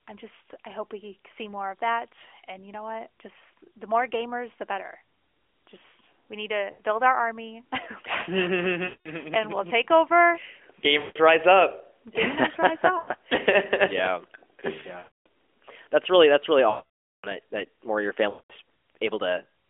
I'm just I hope we see more of that. And you know what? Just the more gamers, the better. Just we need to build our army, and we'll take over. Gamers rise up. Gamers rise up. yeah, yeah that's really that's really That that more of your family's able to